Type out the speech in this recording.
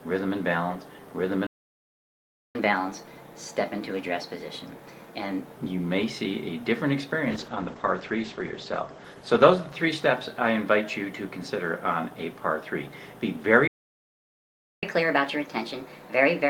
rhythm and balance, rhythm and balance. Step into address position and you may see a different experience on the par threes for yourself. So, those are the three steps I invite you to consider on a par three. Be very clear about your intention, very, very,